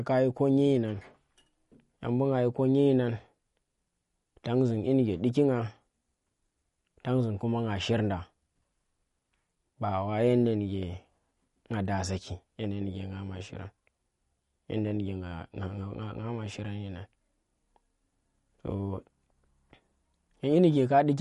ngakayi konnyi nyinan yan mbunga yi konnyi nyinan tan zun nyi mike duki ndi gna tan zung kuma nga shir nda. Ba wa yenda ndike nga dasaki yenda dyi nike nga ma shiran yenda ndike ngah shirrang chin dyi nike ka duki